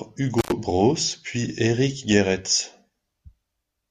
Hugo Broos, puis Éric Gerets.